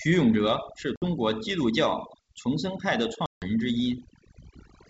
永泽是中国基督教重生派的创人之一。